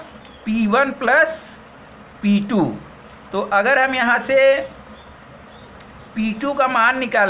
P one plus P two तो अगर हम यहाँ से पी टू का मान निकाल